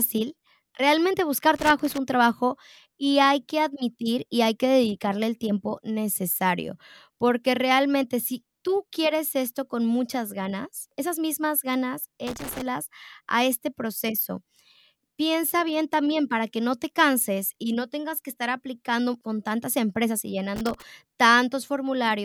fácil, realmente buscar trabajo es un trabajo y hay que admitir y hay que dedicarle el tiempo necesario, porque realmente sí tú quieres esto con muchas ganas, esas mismas ganas, échaselas a este proceso. Piensa bien también para que no te canses y no tengas que estar aplicando con tantas empresas y llenando tantos formularios.